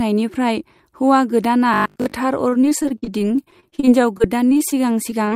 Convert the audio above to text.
गिदिंनायनिफ्राय, हौवा गोदाना गोथार अरनि सोरगिदिं हिनजाव गोदाननि सिगां सिगां